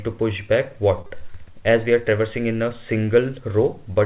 to push back what as we are traversing in a single row but